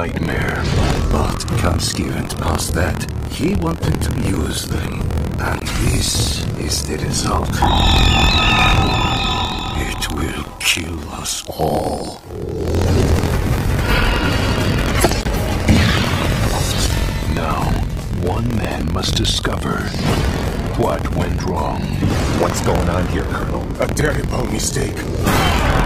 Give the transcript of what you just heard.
nightmare. But Kamsky went past that. He wanted to use them. And this is the result. It will kill us all. Now, one man must discover what went wrong. What's going on here, Colonel? A terrible mistake.